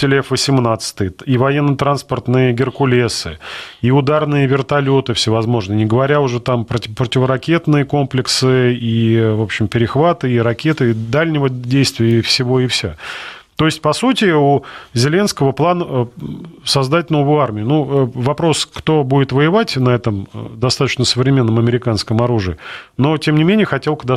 F-18, и военно-транспортные «Геркулесы», и ударные вертолеты всевозможные, не говоря уже там против, противоракетные комплексы, и, в общем, перехваты, и ракеты и дальнего действия, и всего, и вся. То есть, по сути, у Зеленского план э, создать новую армию. Ну, э, вопрос, кто будет воевать на этом э, достаточно современном американском оружии. Но, тем не менее, хотелка